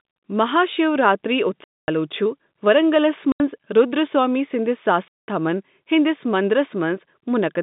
مہا شِو راتری اٗتسوالوٗ چھٗ ورنگلس منز رٗدرا سوامی سٕندِس ساس تھمن ہندِس مندرس منز مٗنقد